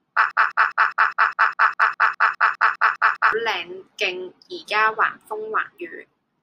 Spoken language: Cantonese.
八嶺徑依家橫風橫雨